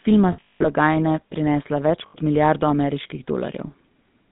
filma sta v blagajne prinesla več kot milijardo ameriških dolarjev.